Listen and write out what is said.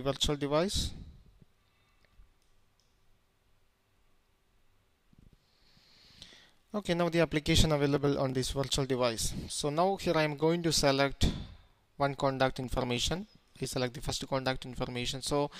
virtual device okay now the application available on this virtual device so now here I am going to select one contact information we select the first contact information so